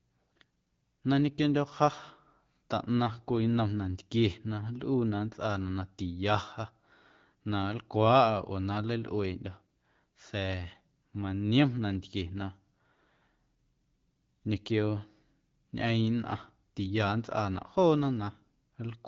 Na ñequiondyo̱ ja taꞌnaⁿ cwii nnom nantquie na nlꞌuu na nntsꞌaanaꞌ na tiya ja na nlcwaaꞌa oo na nleilꞌueeꞌndyo̱ sa̱a̱ maniom nantquie na ñequio ñꞌeeⁿꞌ nnꞌaⁿ tiya nntsꞌaanaꞌ joona na